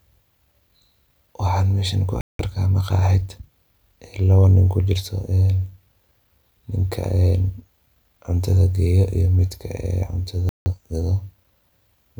Waxaan meeshan ku arkaa maqaaxid laba nin ku jirto; midka cuntada geeyo iyo midka cuntada gado.